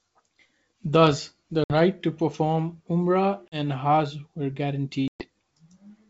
Thus, the right to perform Umrah and Hajj were guaranteed.